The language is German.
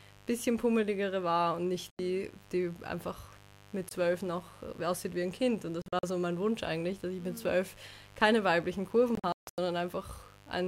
bisschen pummeligere war und nicht die, die einfach mit zwölf noch aussieht wie ein Kind. Und das war so mein Wunsch eigentlich, dass ich mit mhm. zwölf keine weiblichen Kurven habe, sondern einfach ein